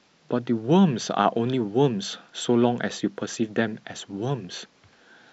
but the worms are only worms so long as you perceive them as worms